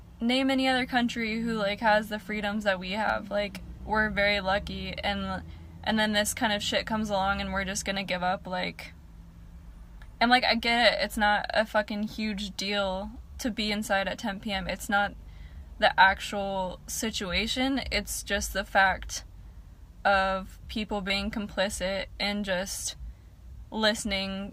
name any other country who like has the freedoms that we have. Like, we're very lucky and and then this kind of shit comes along and we're just gonna give up like and like i get it it's not a fucking huge deal to be inside at 10 p.m it's not the actual situation it's just the fact of people being complicit and just listening